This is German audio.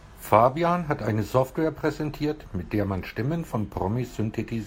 Fabian hat eine Software präsentiert, mit der man Stimmen von Promis synthetisieren